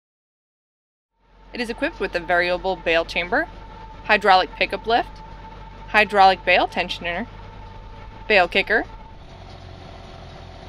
3,100 bales. It is equipped with a variable bale chamber, hydraulic pickup lift, hydraulic bale tensioner, bale kicker,